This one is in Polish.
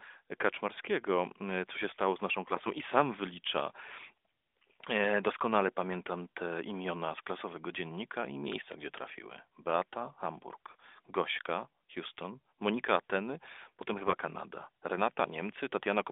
Kaczmarskiego, co się stało z naszą klasą i sam wylicza Doskonale pamiętam te imiona z klasowego dziennika i miejsca, gdzie trafiły. Beata Hamburg, Gośka Houston, Monika Ateny, potem chyba Kanada, Renata Niemcy, Tatiana